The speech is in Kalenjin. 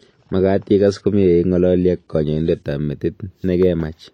magat igas komye ya ingalali ak kanyaindet ab metit ne kemach